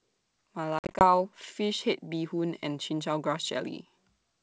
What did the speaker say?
Ma Lai Gao Fish Head Bee Hoon and Chin Chow Grass Jelly